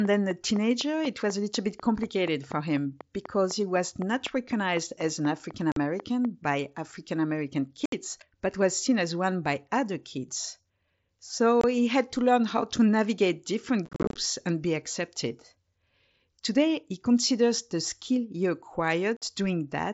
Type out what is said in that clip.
and then a teenager, it was a little bit complicated for him because he was not recognized as an African American by African American kids, but was seen as one by other kids. So he had to learn how to navigate different groups and be accepted. Today, he considers the skill he acquired doing that